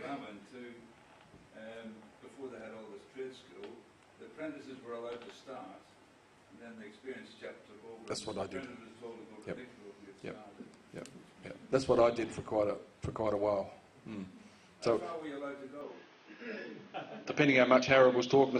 apprentices were allowed to start, and then the experience chapter over. That's what I did. Yep. Yep. Yep. yep. That's what I did for quite a for quite a while. Mm. So, how far were you allowed to go? Depending how much Harold was talking to